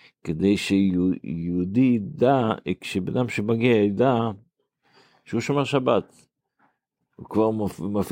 כדי שיהודי ידע, כשבן אדם שמגיע ידע שהוא שומר שבת. הוא כבר מפיץ